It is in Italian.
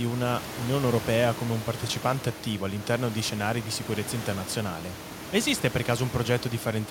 una Unione Europea come un partecipante attivo all'interno di scenari di sicurezza internazionale. Esiste per caso un progetto di far